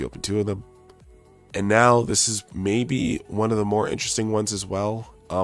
you open two of them. And now this is maybe one of the more interesting ones as well. Um,